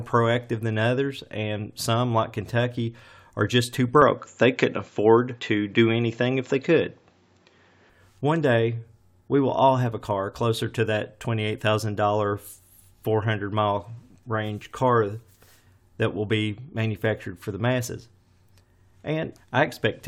proactive than others, and some, like Kentucky, are just too broke. They couldn't afford to do anything if they could. One day, we will all have a car closer to that $28,000, 400 mile range car that will be manufactured for the masses. And I expect